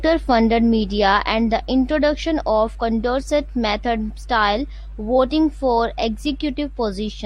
Funded Media and the introduction of Condorcet method style voting for executive positions.